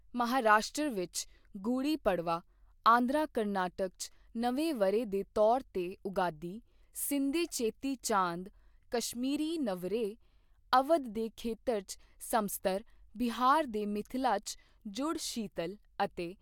ਮਹਾਰਾਸ਼ਟਰ ਵਿੱਚ ਗੁੜੀ ਪੜਵਾ, ਆਂਧਰਾ ਕਰਨਾਟਕ 'ਚ ਨਵੇਂ ਵਰ੍ਹੇ ਦੇ ਤੌਰ ਤੇ ਉਗਾਦੀ, ਸਿੰਧੀ ਚੇਤੀ ਚਾਂਦ, ਕਸ਼ਮੀਰੀ ਨਵਰੇਹ, ਅਵਧ ਦੇ ਖੇਤਰ 'ਚ ਸੰਮਤਸਰ, ਬਿਹਾਰ ਦੇ ਮਿਥਿਲਾ 'ਚ ਜੁੜ ਸ਼ੀਤਲ ਅਤੇ